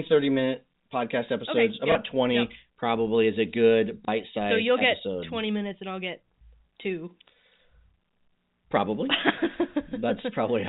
30 minute podcast episodes. Okay, about twenty probably is a good bite size. So you'll episode. get twenty minutes, and I'll get two. Probably. That's probably